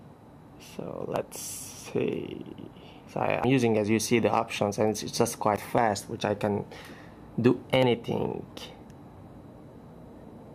So let's see so I, using as you see the options and it's just quite fast which I can do anything